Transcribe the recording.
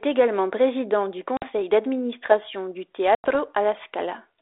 également président du conseil d'administration du Teatro alla Scala.